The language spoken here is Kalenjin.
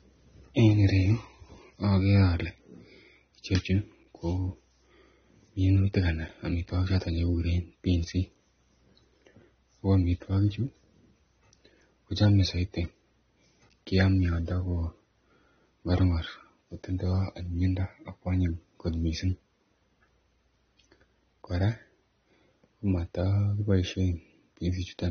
en ireyuu ogere ole chechu kominuti anan ko choton chegiguree biskiik ooh omitwogik chu kochome soiti kyaam yaan tagoo ngorngor kotindoo onyinyindo akkwonyiny kot mising koraa komotoo kiboishen biskiik chuton